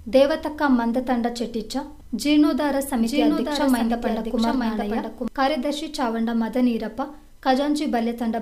ದೇವತಕ್ಕ ಮಂದತಂಡ ಚೆಟ್ಟಿಚ್ಚ ಜೀರ್ಣೋದ್ಧಾರ ಸಮಿತಿ ಅಧ್ಯಕ್ಷ ಮೈಂದಪಂಡ ಕುಮಾರ್ ನಾಣಯ್ಯ ಕಾರ್ಯದರ್ಶಿ ಚಾವಂಡ ಮದನೀರಪ್ಪ ಖಜಾಂಚಿ ಬಲ್ಯ ತಂಡ